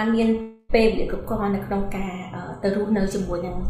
ានមានពេលវេលាគ្រប់គ្រាន់នៅក្នុងការទៅរស់នៅជាមួយនឹង